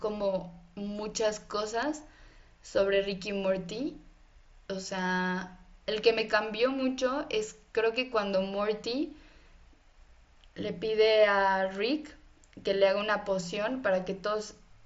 como muchas cosas sobre Ricky Morty. O sea, el que me cambió mucho es creo que cuando Morty le pide a Rick que le haga una poción para que todos